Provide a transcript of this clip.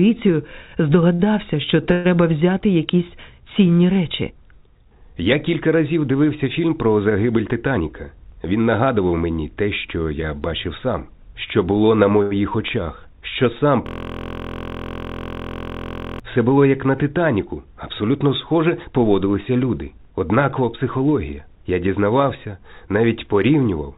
інтуїцію, здогадався, що треба взяти якісь цінні речі. Я кілька разів дивився фільм про загибель Титаніка. Він нагадував мені те, що я бачив сам, що було на моїх очах, що сам Все було як на Титаніку, абсолютно схоже поводилися люди. Однакова психологія. Я дізнавався, навіть порівнював.